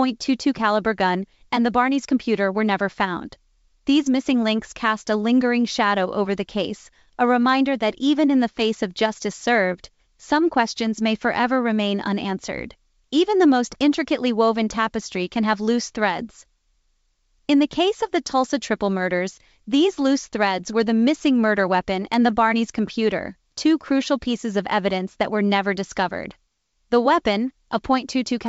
.22 caliber gun, and the Barney's computer were never found. These missing links cast a lingering shadow over the case, a reminder that even in the face of justice served, some questions may forever remain unanswered even the most intricately woven tapestry can have loose threads. In the case of the Tulsa triple murders, these loose threads were the missing murder weapon and the Barney's computer, two crucial pieces of evidence that were never discovered. The weapon, a .22